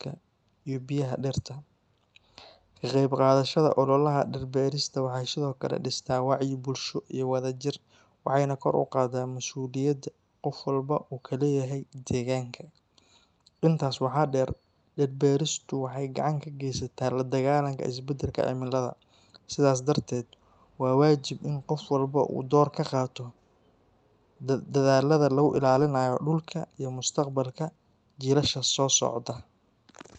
iyo biyaha dhirta. Ka qaybqaadashada ololaha dhir beerista waxay sidoo kale dhistaa wacyi bulsho iyo wadajir, waxayna kor u qaadaa mas’uuliyadda qof walba uu ka leeyahay deegaanka. Intaas waxaa dheer, dhir beeristu waxay gacan ka geysataa la dagaalanka isbedelka cimilada. Sidaas darteed, waa waajib in qof walba uu door ka qaato dadaallada lagu ilaalinayo dhulka iyo mustaqbalka jiilasha soo socda.